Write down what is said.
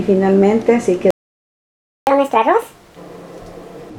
finalmente así quedó nuestro arroz.